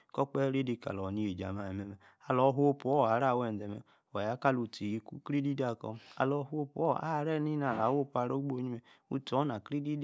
kor orkaphe-de ka-lor yieji amee, waa, yaa ka-lotee iku-crididi akor, alor fut-poo aray, ottee inaa crididi